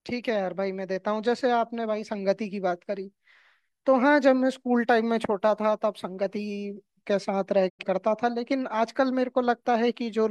ठीक है यार भाई मैं देता हूँ जैसे आपने भाई संगति की बात करी तो हाँ जब मैं स्कूल टाइम में छोटा था तब संगति के साथ रह करता था लेकिन आजकल मेरे को लगता है कि जो